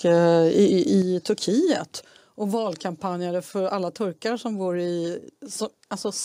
eh, i, i Turkiet och valkampanjade för alla turkar som bor i, alltså